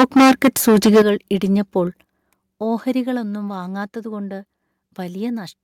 Market സൂചികകൾ ഇടിഞ്ഞപ്പോൾ ഓഹരികളൊന്നും വാങ്ങാത്തതു കൊണ്ട് വലിയ നഷ്ടമായി.